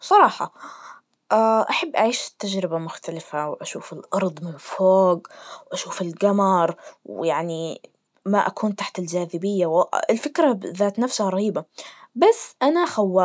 بصراحة, أحب أعيش تجربة مختلفة واشوف الأرض من فوق, واشوف القمر, ويعني ما أكون تحت الجاذبية, وأ- الفكرة ذات نفسها رهيبة, بس أنا خواف,